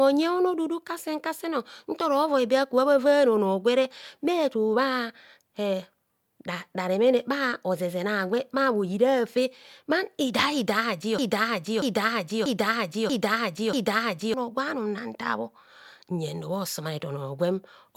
onyen ono dudu kasen kasen ntoro voibe aka bhavavna onor gwere bhetu bha e raremene e bha ozezene agwe bha bhoyirai afe bha hidahi daji onor gwanum nnata bhonzenor bhosumareton onor gwem